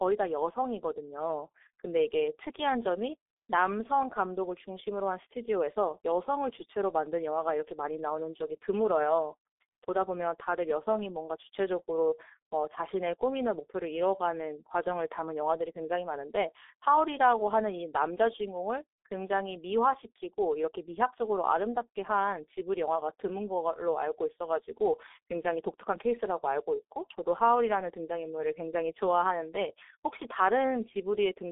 거의 다 여성이거든요. 근데 이게 특이한 점이 남성 감독을 중심으로 한 스튜디오에서 여성을 주체로 만든 영화가 이렇게 많이 나오는 적이 드물어요. 보다 보면 다들 여성이 뭔가 주체적으로 어, 자신의 꿈이나 목표를 이뤄가는 과정을 담은 영화들이 굉장히 많은데, 하울이라고 하는 이 남자 주인공을 굉장히 미화시키고 이렇게 미학적으로 아름답게 한 지브리 영화가 드문 걸로 알고 있어가지고 굉장히 독특한 케이스라고 알고 있고, 저도 하울이라는 등장인물을 굉장히 좋아하는데, 혹시 다른 지브리의